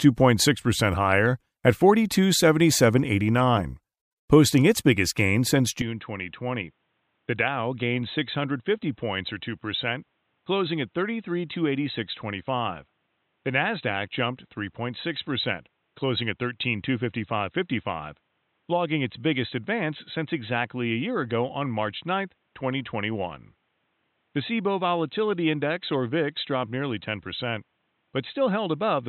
2.6% higher at 4277.89, posting its biggest gain since June 2020. The Dow gained 650 points or 2%, closing at 33286.25. The Nasdaq jumped 3.6%, closing at 13255.55 logging its biggest advance since exactly a year ago on March 9, 2021. The Cboe Volatility Index, or VIX, dropped nearly 10%, but still held above the